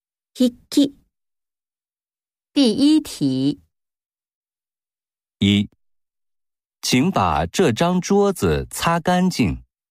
引き、ティテ一，请把这张桌子擦干净。